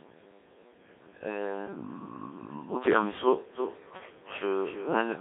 u Tiramisù çë ë Venetu